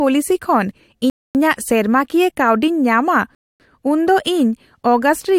policy ᱠᱷᱚᱱ ᱤᱧᱟᱹᱜ ᱥᱮᱨᱢᱟᱠᱤᱭᱟᱹ ᱠᱟᱹᱣᱰᱤᱧ ᱧᱟᱢᱟ ᱩᱱᱫᱚ ᱤᱧ ᱚᱜᱟᱥᱴ